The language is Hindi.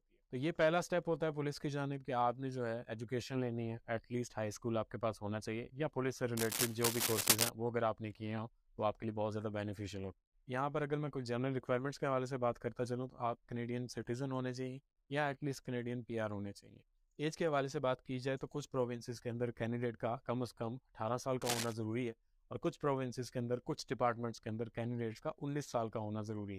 होती है तो ये पहला स्टेप होता है पुलिस की जानब कि आपने जो है एजुकेशन लेनी है एटलीस्ट हाई स्कूल आपके पास होना चाहिए या पुलिस से रिलेटेड जो भी कोर्सेज हैं वो अगर आपने किए हों तो आपके लिए बहुत ज़्यादा बेनिफिशियल हो यहाँ पर अगर मैं कुछ जनरल रिक्वायरमेंट्स के हवाले से बात करता चलूँ तो आप कनेडियन सिटीज़न होने चाहिए या एटलीस्ट कनेडियन पी होने चाहिए एज के हवाले से बात की जाए तो कुछ प्रोविंसेस के अंदर कैंडिडेट का कम अज़ कम अठारह साल का होना ज़रूरी है और कुछ प्रोविंसेस के अंदर कुछ डिपार्टमेंट्स के अंदर कैंडिडेट्स का उन्नीस साल का होना ज़रूरी